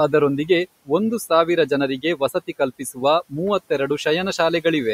ಅದರೊಂದಿಗೆ, ಒಂದು ಸಾವಿರ ಜನರಿಗೆ ವಸತಿ ಕಲ್ಪಿಸುವ ಮೂವತ್ತೆರೆಡು ಶಯನಶಾಲೆಗಳಿವೆ.